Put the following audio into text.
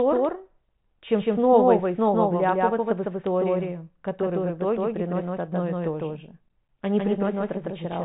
шторм, чем снова и снова вляпываться в историю, которая в итоге приносит одно и то же. Они приносят